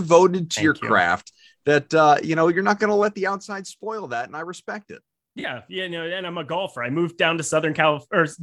devoted to Thank your you. craft that uh, you know you're not going to let the outside spoil that, and I respect it. Yeah, yeah, no, and I'm a golfer. I moved down to Southern Cal or